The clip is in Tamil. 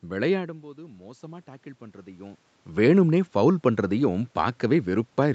விளையாடும்போது மோசமா டாக்கிள் பண்றதையும் வேணும்னே ஃபௌல் பண்றதையும் பாக்கவே வெறுப்பா